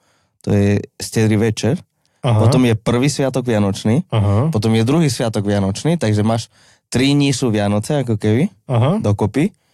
To je stedrý večer. Aha. Potom je prvý sviatok Vianočný. Aha. Potom je druhý sviatok Vianočný. Takže máš tri dní sú Vianoce, ako keby, Aha. dokopy.